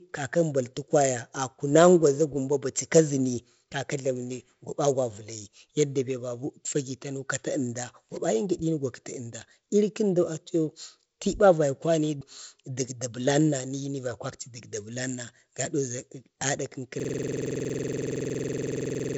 kaka əmbaltu kwaya a kunan gwa ʒa waba bachu kaʒəni, gwaba wa vləayi. yadda be babu fagi ta nu kata əmda wama yim gadina wakatu əmda, iri kəndau atiyau tiba vaikwani da bəlanna yuma vai kwanchi dək da belanna gadauʒa ada kən kəno əngəlla